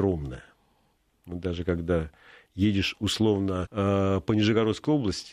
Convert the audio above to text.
огромная. Даже когда едешь условно а, по Нижегородской области,